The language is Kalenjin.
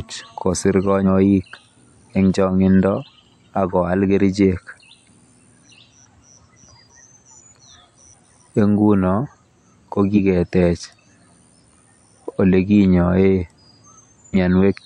kosir kanyoik eng chong'indo akoal kerichek. Eng nguno kokiketech olikinyoe mianwek